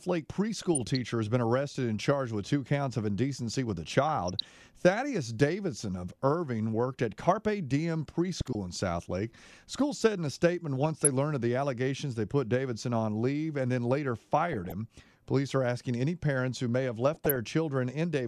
preschool teacher has been arrested and charged with two counts of indecency with a child. Thaddeus Davidson of Irving worked at Carpe Diem Preschool in Southlake. School said in a statement once they learned of the allegations, they put Davidson on leave and then later fired him. Police are asking any parents who may have left their children in